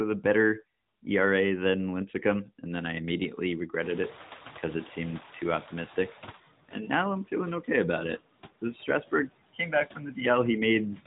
with a better ERA than Lincecum, and then I immediately regretted it because it seemed too optimistic. And now I'm feeling okay about it. Because Strasburg came back from the DL, he made